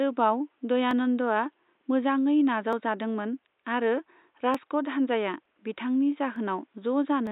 आरोबाव, दयानंदआ मोजाङै नाजाव जादों मोन आरो राजकोट हानजाया बिथांनि जाहोनाव ज' जानो